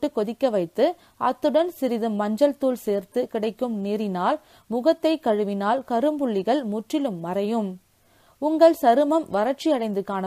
கொதிக்க வைத்து அத்துடன் சிறிது மஞ்சள் தூள் சேர்த்து கிடைக்கும் நீரினால் முகத்தை கழுவினால் கரும்புள்ளிகள் முற்றிலும் மறையும் உங்கள் சருமம் வறட்சியடைந்து